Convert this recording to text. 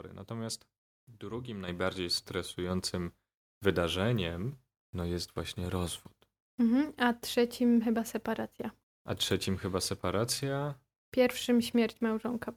Natomiast drugim najbardziej stresującym wydarzeniem no jest właśnie rozwód. Mhm, a trzecim chyba separacja. A trzecim chyba separacja. Pierwszym śmierć małżonka